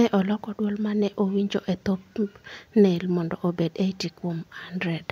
aloko dwol ma ne awinjo e thumbnail mondo obed 80 kuom 100.